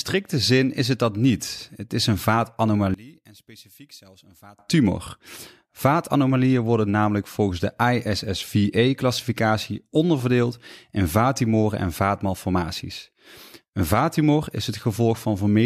strikte zin is het dat niet. Het is een vaatanomalie en specifiek zelfs een vaattumor. Vaatanomalieën worden namelijk volgens de ISSVE-classificatie onderverdeeld in vaattumoren en vaatmalformaties. Een vaattumor is het gevolg van